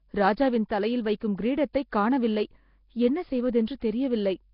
ராஜாவின் தலையில் வைக்கும் கிரீடத்தை காணவில்லை, என்ன செய்வதென்று தெரியவில்லை